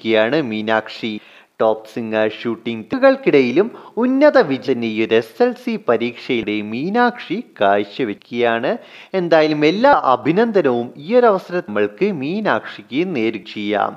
Meenakshi top singer shooting തിരക്കുകൾക്കിടയിലും ഉന്നത വിജയം തന്നെ ഈ ഒരു എസ് എൽ സി പരീക്ഷയിൽ നമ്മുടെ മീനാക്ഷി കാഴ്ചവെച്ചിരിക്കുകയാണ് എന്തായാലും എല്ലാവിധ അഭിനന്ദനവും ഈ ഒരു അവസരത്തിൽ നമ്മൾക്ക് മീനാക്ഷിക്ക് നേരുകയും ചെയ്യാം